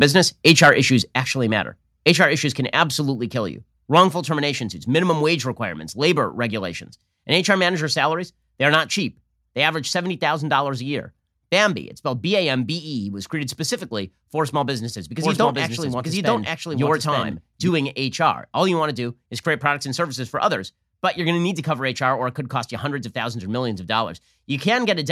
business, HR issues actually matter. HR issues can absolutely kill you. Wrongful termination suits, minimum wage requirements, labor regulations. And HR manager salaries, they are not cheap. They average $70,000 a year. Bambee, it's spelled B A M B E, was created specifically for small businesses because you don't actually want to spend your time doing HR. All you want to do is create products and services for others, but you're going to need to cover HR or it could cost you hundreds of thousands or millions of dollars. You can get a